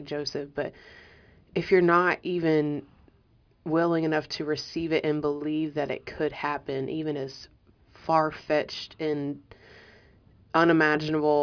Joseph, but if you're not even willing enough to receive it and believe that it could happen, even as far fetched and unimaginable